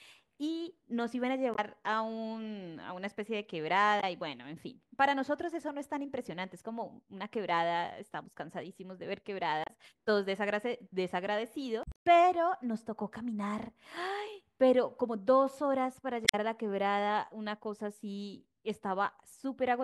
y nos iban a llevar a un, a una especie de quebrada y bueno, en fin. Para nosotros eso no es tan impresionante, es como una quebrada, estamos cansadísimos de ver quebradas, todos desagrade- desagradecidos, pero nos tocó caminar pero como dos horas para llegar a la quebrada, una cosa así, estaba súper